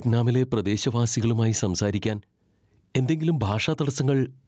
വിയറ്റ്നാമിലെ പ്രദേശവാസികളുമായി സംസാരിക്കാൻ എന്തെങ്കിലും ഭാഷാ തടസ്സങ്ങൾ